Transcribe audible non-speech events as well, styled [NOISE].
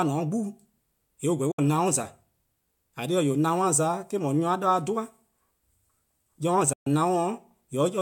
an ne 'de 'gbu, :yee' on :korn on :on 'nyinor :za, :eh :korn dhih :eh, nyor-a 'nyinor-' :za-eh eh-: no nyor-a deh-' 'ye-eh:, :mor nyor :za 'nyior [HESITATION] :yee or 'ye